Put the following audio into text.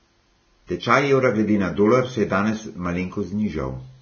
Tečaj evra glede na dolar se je danes malenkost znižal.